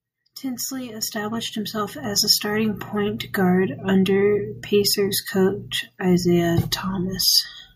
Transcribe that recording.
Tinsley established himself as the starting point guard under Pacers coach Isiah Thomas.